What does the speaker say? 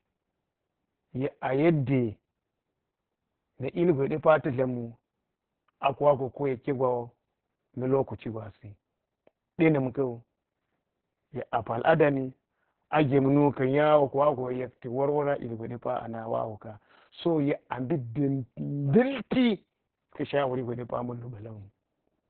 yek a yelade na̱ ilgwe ɗe pawo ta̱ dla̱m wu a kuwa go ko yeke gawo na̱ lokaci gwasi ɗe na̱m ka̱wu yek a pal a danni, a gem kuwa go nya yek ta̱ worwora ilgwe ana wa wulaa. So yek a mbi ndalti ka̱ shwari gwe de wawu mbala̱n wu.